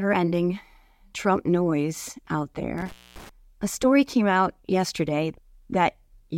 ending Trump noise out there, a story came out yesterday that